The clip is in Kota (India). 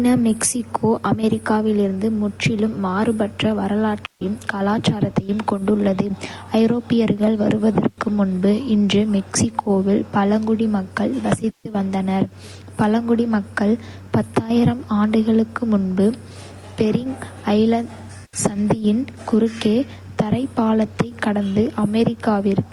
மெக்சிகோ, அமெரிக்காவிலிருந்து முற்றிலும் மாறுபட்ட வரலாற்றையும் கலாச்சாரத்தையும் கொண்டுள்ளது. ஐரோப்பியர்கள் வருவதற்கு முன்பு, இன்று மெக்சிகோவில் பழங்குடி மக்கள் வசித்து வந்தனர். பழங்குடி மக்கள் ஆண்டுகளுக்கு முன்பு பெரிங் ஜலசந்தியின் குறுக்கே தரைப்பாலத்தை கடந்து அமெரிக்காவிற்கு